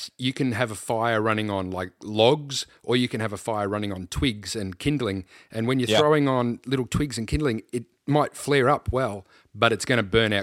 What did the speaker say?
you can have a fire running on like logs or you can have a fire running on twigs and kindling and when you're yep. throwing on little twigs and kindling it might flare up well but it's going to burn out